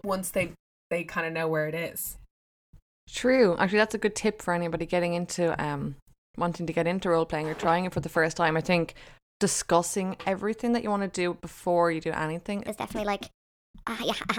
once they they kind of know where it is. True. Actually, that's a good tip for anybody getting into um, wanting to get into role playing or trying it for the first time. I think discussing everything that you want to do before you do anything is definitely like uh, yeah, it